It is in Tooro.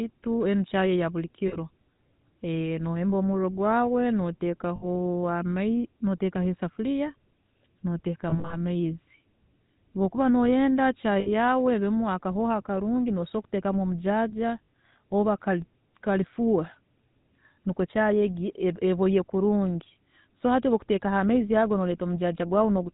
yaitu enu caayi eyabuli kilo, nohemba omuurro gwaawe, noteekaho amai noteekaho esafuriya, noteekaho amaizi. Obu okuba noyenda caayi yaawe ebemu akahooho akarungi nosobola kuteekamu omujaaja rundi karifuuha, nikwe caayi egi eboye kurungi. So hati obu okuteekaho amaizi ago noreeta omujaaja gwawe